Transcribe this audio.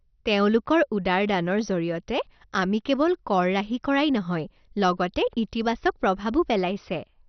তেওঁলোকৰ উদাৰ দানৰ জৰিয়তে আমি কেৱল কৰ ৰাহি কৰাই নহয় লগতে ইতিবাচক প্ৰভাৱো পেলাইছে!